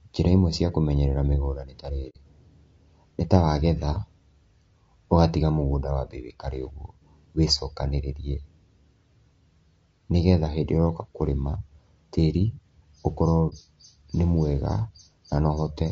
Njĩra imwe cia kũmenyerera mĩgũnda nĩ tarĩrĩ, nĩ ta wagetha ũgatiga mũgũnda wĩikare ũguo, wĩcokanĩrĩrie, nĩgetha hĩndĩ ĩrĩa ũroka kũrĩma tĩri ũkorwo nĩ mwega na no ũhote